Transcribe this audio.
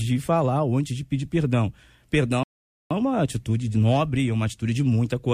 de falar ou antes de pedir perdão perdão é uma atitude nobre, é uma atitude de muita